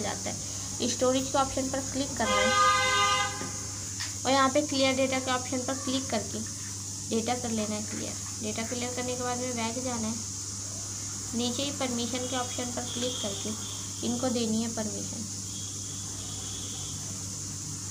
जाता है स्टोरेज के ऑप्शन पर क्लिक करना है और यहाँ पे क्लियर डेटा के ऑप्शन पर क्लिक करके डेटा कर लेना है क्लियर डेटा क्लियर करने के बाद में बैग जाना है नीचे ही परमिशन के ऑप्शन पर क्लिक करके इनको देनी है परमिशन